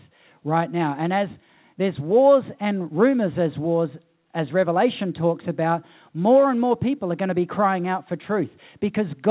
right now. And as there's wars and rumors as wars as Revelation talks about, more and more people are going to be crying out for truth because